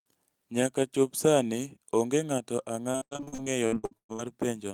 Nyaka chop sani, onge ng'ato ang'ata mong'eyo dwoko mar penjono.